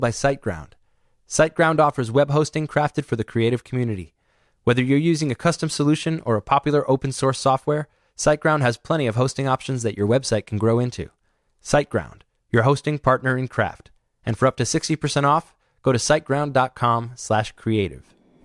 by SiteGround. SiteGround offers web hosting crafted for the creative community. Whether you're using a custom solution or a popular open source software, SiteGround has plenty of hosting options that your website can grow into. SiteGround, your hosting partner in craft. And for up to 60% off, go to siteground.com/creative.